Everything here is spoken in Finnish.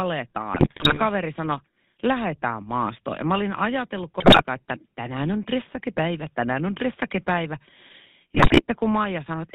aletaan? Mm. Ja kaveri sanoi, lähetään maastoon. Ja mä olin ajatellut koko ajan, että tänään on dressakepäivä, tänään on dressakepäivä. Ja sitten kun Maija sanoi, että